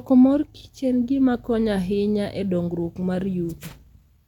mor kich en gima konyo ahinya e dongruok mar yuto.